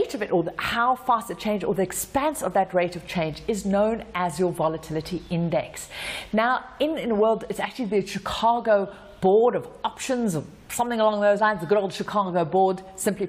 of it or the, how fast it changes or the expanse of that rate of change is known as your volatility index. Now in, in the world, it's actually the Chicago board of options or something along those lines, the good old Chicago board, simply